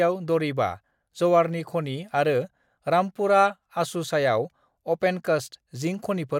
दरिबा, जवारनि खनि आरो रामपुरा अगुचायाव (अपेनकास्ट) जिंक खनिफोर